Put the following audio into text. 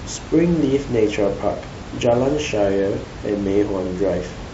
Springleaf Nature Park Jalan Shaer and Mei Hwan Drive